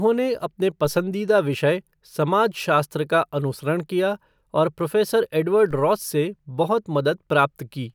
उन्होंने अपने पसंदीदा विषय, समाजशास्त्र, का अनुसरण किया और प्रोफ़ेसर एडवर्ड रॉस से बहुत मदद प्राप्त की।